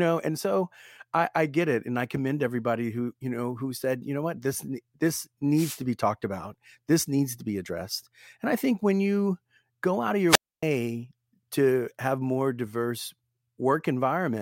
know and so i i get it and i commend everybody who you know who said you know what this this needs to be talked about this needs to be addressed and i think when you go out of your way to have more diverse work environment